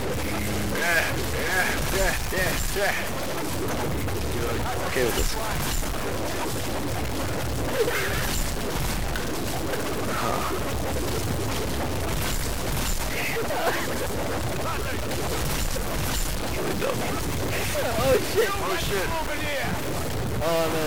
Yeah, yeah, yeah, yeah, yeah. good. Okay with this. Huh. really dumb. Oh shit! Oh shit! Oh, I'm out of